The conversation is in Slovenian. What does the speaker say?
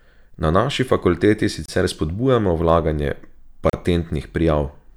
Na naši fakulteti sicer spodbujamo vlaganje patentnih prijav.